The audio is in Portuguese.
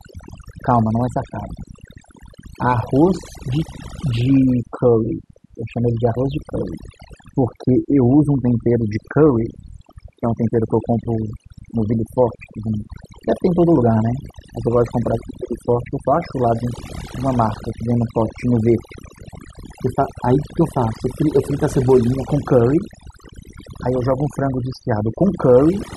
Calma, não é sarcasmo. Arroz de, de curry. Eu chamo ele de arroz de curry. Porque eu uso um tempero de curry, que é um tempero que eu compro no Ville Forte, que vem. Deve ter em todo lugar, né? Mas eu gosto de comprar ele no Ville Forte, que eu só acho lá de, um, de uma marca que vem no potinho verde. Você fa... Aí o que, que eu faço? Eu fri- eu frito a cebolinha com curry, aí eu jogo um frango desfiado com curry